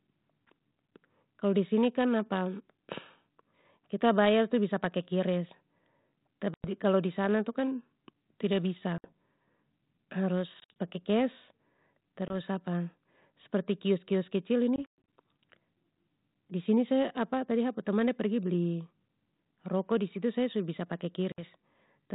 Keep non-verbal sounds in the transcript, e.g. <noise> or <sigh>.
kalo disini kan <hesitation> kita bayar tu bisa pake qris tapi kalo disana tu kan tida bisa, harus pake kes terus <hesitation> sperti kios kios kecil ini, disini saja <hesitation> tadi ha pu teman de pergi beli, rokok disitu saja su bisa pake qris,